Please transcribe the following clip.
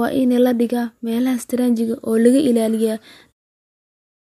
waa in la dhigaa meelo istiraatiiji ah oo laga ilaaliyo dabaylaha xooggan.